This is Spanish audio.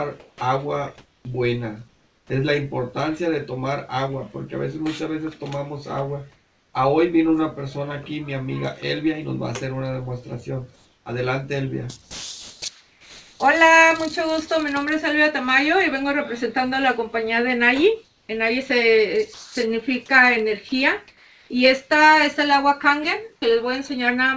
agua buena. Es la importancia de tomar agua, porque a veces muchas veces tomamos agua. A hoy vino una persona aquí, mi amiga Elvia, y nos va a hacer una demostración. Adelante, Elvia. Hola, mucho gusto. Mi nombre es Elvia Tamayo y vengo representando a la compañía de Nayi. Nai se, eh, significa energía y esta es el agua Kangen, que les voy a enseñar nada